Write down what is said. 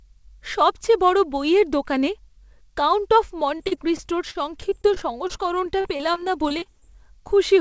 সবচেয়ে বড় বইয়ের দোকানে "কাউন্ট অফ মন্টে ক্রিস্টো" র সংক্ষিপ্ত সংস্করণটা পেলাম না বলে খুশি